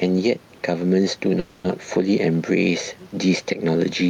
and yet governments do not fully embrace these technologies